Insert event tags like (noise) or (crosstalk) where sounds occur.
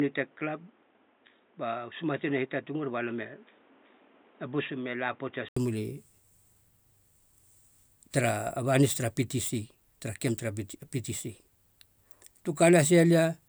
unitek klap ba u sumatin e hitatukur balam e busum me la pouts hasi muli tara banis tara ptc, tara kem tara (hesitation) ptc, tu ka las ia lia